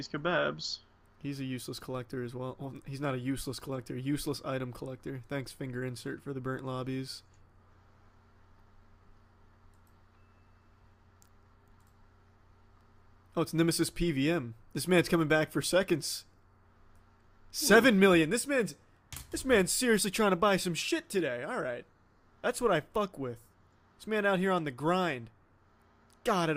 these kebabs. He's a useless collector as well. well. He's not a useless collector, useless item collector. Thanks, finger insert, for the burnt lobbies. Oh, it's Nemesis PVM. This man's coming back for seconds. Seven million. This man's this man's seriously trying to buy some shit today. Alright. That's what I fuck with. This man out here on the grind. God, I